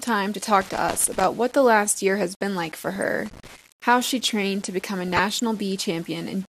time to talk to us about what the last year has been like for her, how she trained to become a national bee champion in